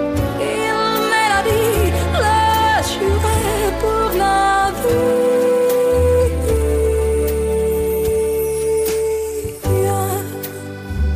Il m'a dit, la juré pour la vie.